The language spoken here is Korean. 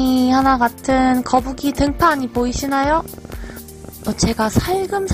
하나 같은 거북이 등판이 보이시나요? 어, 제가 살금살금